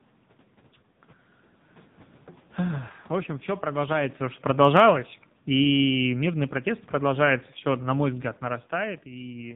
В общем, все продолжается, что продолжалось и мирный протест продолжается, все, на мой взгляд, нарастает, и